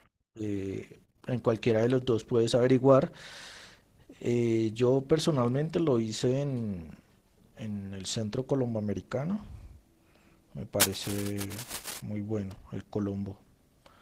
Eh, en cualquiera de los dos puedes averiguar. Eh, yo personalmente lo hice en, en el centro colomboamericano. Me parece muy bueno el Colombo.